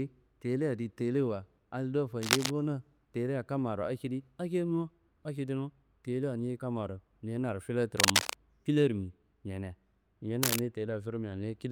teleyadi telewa adi do fadeyi bo na. Teleya kammaro akedi akedi nu akedi nu teleya ni kammaro ñeneyaro fileturum filermi ñeneya. Ñeneya niyi teleya firmia ni kidero